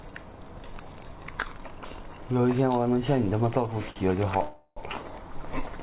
有一天我要能像你这么造出皮子就好了。